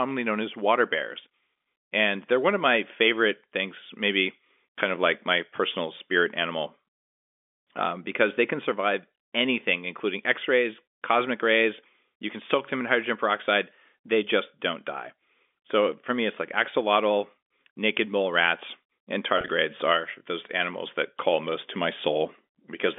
commonly known as water bears, and they're one of my favorite things, maybe kind of like my personal spirit animal, um, because they can survive anything, including x rays, cosmic rays. You can soak them in hydrogen peroxide, they just don't die. So for me, it's like axolotl, naked mole rats, and tardigrades are those animals that call most to my soul because